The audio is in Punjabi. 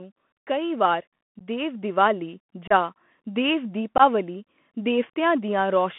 ਨੂੰ ਕਈ ਵਾਰ 'ਦੇਵ ਦੀਵਾਲੀ' ਜਾਂ 'ਦੇਵ ਦੀਪਾਵਾਲੀ' ਦੇਵਤਿਆਂ ਦੀਆਂ ਰੌਸ਼ਨੀਆਂ